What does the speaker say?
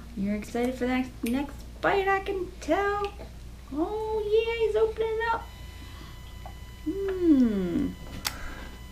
You're excited for the next, next bite, I can tell. Oh, yeah, he's opening